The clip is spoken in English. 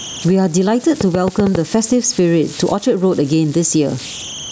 we are delighted to welcome the festive spirit to Orchard road again this year